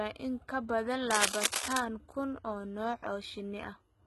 in ka badan labaatan kun oo nooc oo shinni ah.